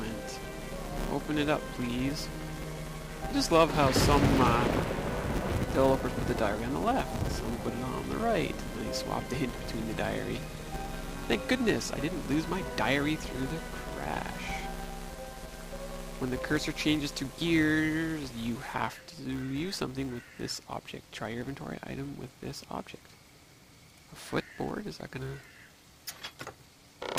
Open it up, please. I just love how some uh, developers put the diary on the left, some put it on the right, and they swap the hint between the diary. Thank goodness I didn't lose my diary through the crash. When the cursor changes to gears, you have to use something with this object. Try your inventory item with this object. A footboard? Is that gonna...